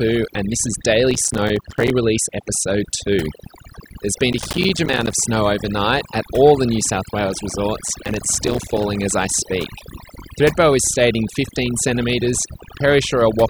and this is Daily Snow pre release episode 2. There's been a huge amount of snow overnight at all the New South Wales resorts, and it's still falling as I speak. Thredbo is stating 15 centimetres, Perisher a whopping